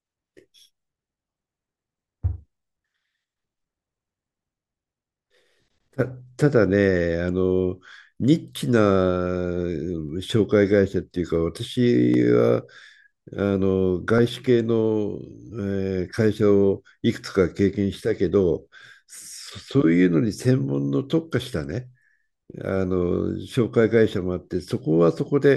た、ただね、あの、ニッチなうん紹介会社っていうか、私はあの外資系の、えー会社をいくつか経験したけど、そそういうのに専門の特化したね、あの紹介会社もあって、そこはそこで